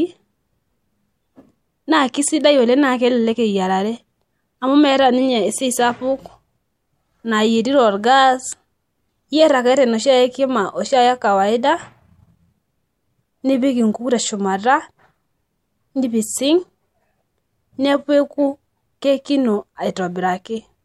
na kisidai oleng na kelelek eyiarare amu meeta ninye esiai sapuk nayieri torgas iyier ake tenoshikima ekawaida nipik nkuk teshumata nipising nepeku keki ino aitobirakii.